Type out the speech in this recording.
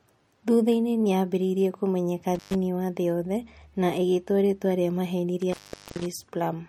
Thutha-inĩ nĩ yaambĩrĩirie kũmenyeka thĩinĩ wa thĩ yothe, na ĩgĩĩtwo na rĩĩtwa rĩa maheeni Japanese plum.